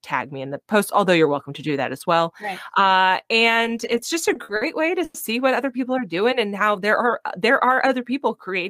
tag me in the post, although you're welcome to do that as well. Right. Uh, and it's just a great way to see what other people are doing and how there are uh, there are other people creating